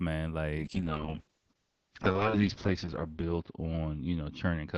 man. Like, you know, a lot of these places are built on, you know, churning